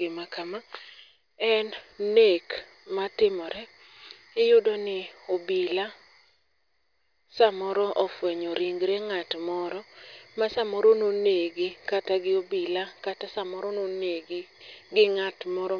gima kama en nek matimore. Iyudoni obila samoro ofuenyo ringre ng'at moro ma samoro nonegi kata gi obila kata samoro nonegi gi ng'at moro